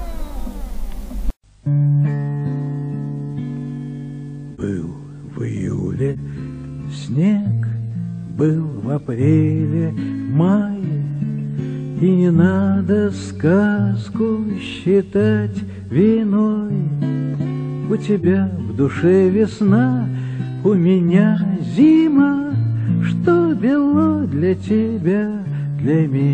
Был в июле снег, был в апреле, мае, И не надо сказку считать виной. У тебя в душе весна, у меня зима, Что бело для тебя, для